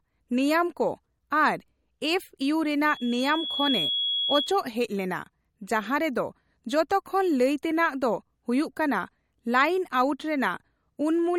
ᱱᱮᱭᱟᱢ ᱠᱚ ᱟᱨ ᱮᱯᱷ ᱤᱭᱩ ᱨᱮᱱᱟᱜ ᱱᱮᱭᱟᱹᱢ ᱠᱷᱚᱱ ᱮ ᱚᱪᱚᱜ ᱦᱮᱡ ᱞᱮᱱᱟ, ᱡᱟᱦᱟᱸ ᱨᱮᱫᱚ ᱡᱚᱛᱚᱠᱷᱚᱱ ᱞᱟᱹᱭᱛᱮᱱᱟᱜ ᱫᱚ ᱦᱩᱭᱩᱜ ᱠᱟᱱᱟ ᱞᱟᱭᱤᱱ ᱟᱣᱩᱴ ᱨᱮᱱᱟᱜ ᱩᱱᱱᱢᱩᱞᱚᱱ